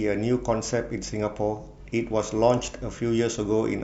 A new concept in Singapore IT was launched A few years ago in